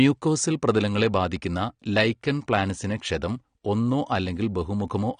mucosal പ്രതലങ്ങളെ ബാധിക്കുന്ന lichen പ്ലാനസിന് ക്ഷതം ഒന്നോ അല്ലെങ്കിൽ ബഹുമുഖമോ